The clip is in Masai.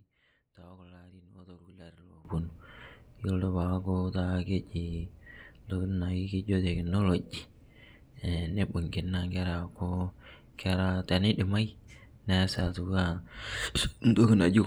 tekuloo arin oltolkulie arin oponuu iyolo duo taa peaku kejii ntokitin naa ikijo technology, neibung'kini naa nkera aaku kera teneidimai neasi atuwaa ntoki naji